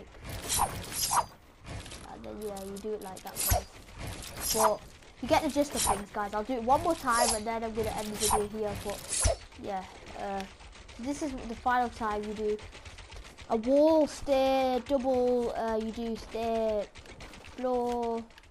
And then yeah, you do it like that But you get the gist of things guys. I'll do it one more time and then I'm going to end the video here. But yeah, uh, this is the final time you do a wall, stair, double, uh, you do stair, floor,